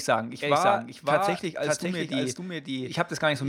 ehrlich sagen, ich war tatsächlich, als du mir die ich